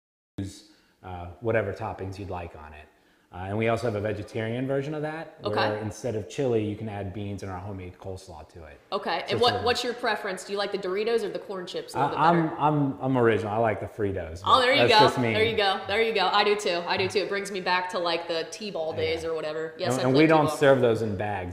choose uh, whatever toppings you'd like on it. Uh, and we also have a vegetarian version of that, okay. where instead of chili, you can add beans and our homemade coleslaw to it. Okay. So and what, what's your preference? Do you like the Doritos or the corn chips? I, I'm I'm I'm original. I like the Fritos. Oh, there you go. There you go. There you go. I do too. I do too. It brings me back to like the T-ball yeah. days or whatever. Yes. And, and we don't serve those in bags